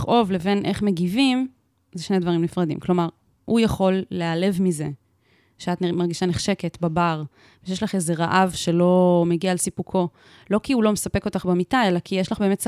לכאוב לבין איך מגיבים, זה שני דברים נפרדים. כלומר, הוא יכול להיעלב מזה, שאת מרגישה נחשקת בבר, ושיש לך איזה רעב שלא מגיע על סיפוקו, לא כי הוא לא מספק אותך במיטה, אלא כי יש לך באמת